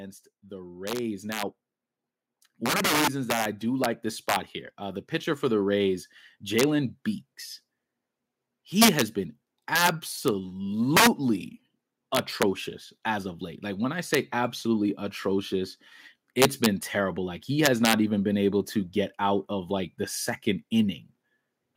the Rays. Now, one of the reasons that I do like this spot here, uh, the pitcher for the Rays, Jalen Beeks, he has been absolutely atrocious as of late. Like when I say absolutely atrocious, it's been terrible. Like he has not even been able to get out of like the second inning,